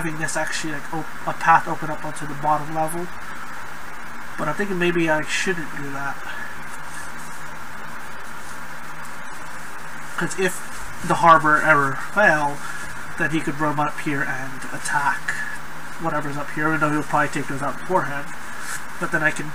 having this actually like a path open up onto the bottom level but I'm thinking maybe I shouldn't do that because if the harbor ever fell, then he could roam up here and attack whatever's up here, even though he'll probably take those out beforehand. But then I can,